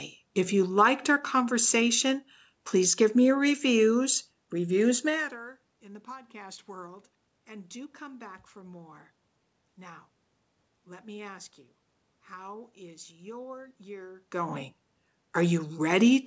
If you liked our conversation, please give me your reviews. Reviews matter in the podcast world. And do come back for more. Now, let me ask you, how is your year going? Are you ready